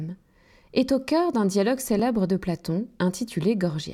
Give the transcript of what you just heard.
est au cœur d'un dialogue célèbre de Platon intitulé Gorgias.